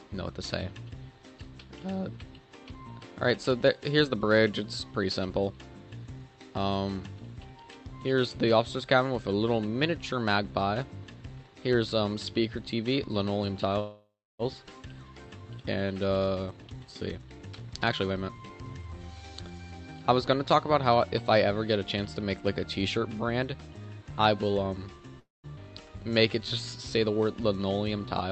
know what to say. Uh, Alright, so here's the bridge, it's pretty simple. Um, here's the officer's cabin with a little miniature magpie. Here's um, speaker TV, linoleum tiles, and uh, let's see. Actually, wait a minute. I was gonna talk about how if I ever get a chance to make like a T-shirt brand, I will um make it just say the word linoleum tile.